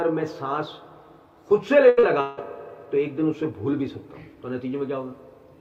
मैं सांस खुद से लेने लगा तो एक दिन उसे भूल भी सकता हूं तो नतीजे में क्या होगा